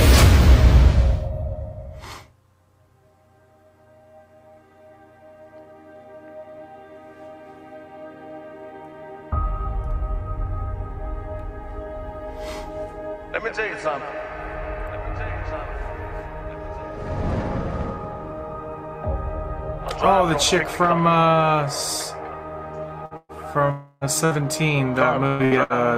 Let me tell you something. Oh, the chick from uh, from 17, that movie, uh,